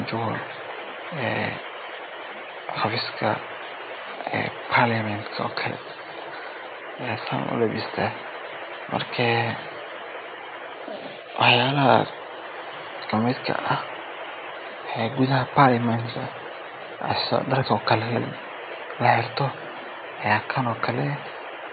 jooga xafiiska baarlamaanka oo kale ayaa sidan u labista. Dharka uu wato iyo qaabka uu isu diyaariyey waxay muujinayaan rasmi-nimo iyo sharaf, sida dadka masuuliyiinta ah ee ka shaqeeya hay’adaha dowladda. Waxaa kale oo dareemeysaa inuu yahay qof xil sare haya ama meel muhiim ah fadhiyo, maadaama uu u labisan yahay si nidaamsan oo akhlaaq iyo ixtiraam leh. Muuqaalka noocan ah wuxuu bulshada tusayaa